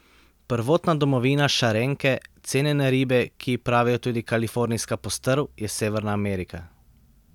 Prvotna domovina šarenke, cenjene ribe, ki ji pravijo tudi kalifornijska postrv, je Severna Amerika.